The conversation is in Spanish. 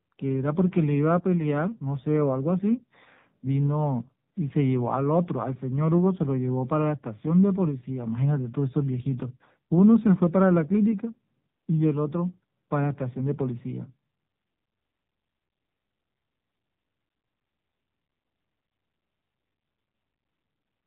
que era porque le iba a pelear, no sé, o algo así, vino y se llevó al otro, al señor Hugo, se lo llevó para la estación de policía. Imagínate todos esos viejitos. Uno se fue para la clínica y el otro para la estación de policía.